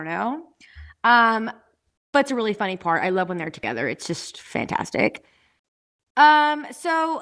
know. Um, but it's a really funny part. I love when they're together. It's just fantastic. Um, so